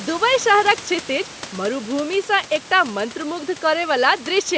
Dubai शहरक क्षितिज मरुभूमिसँ एकटा मन्त्रमुग्ध करयवला दृश्य